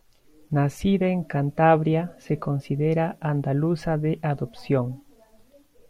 Nacida en Cantabria, se considera andaluza de adopción.